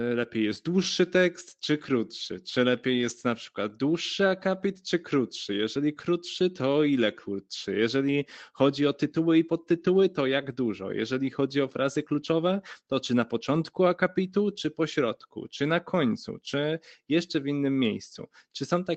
e, lepiej jest dłuższy tekst, czy krótszy? Czy lepiej jest na przykład dłuższy akapit, czy krótszy? Jeżeli krótszy, to ile krótszy? Jeżeli chodzi o tytuły i podtytuły, to jak dużo? Jeżeli chodzi o frazy kluczowe, to czy na początku akapitu, czy po środku, czy na końcu, czy jeszcze w innym miejscu? Czy są takie